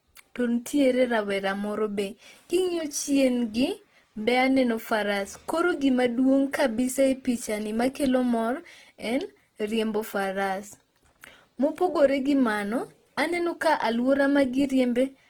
to nitiere rawera moro be. King'iyo chiengi be aneno faras. Koro gima duong' kabisa e pichani makelo mor en riembo faras. Mopogore gi mano aneno ka aluora ma giriembe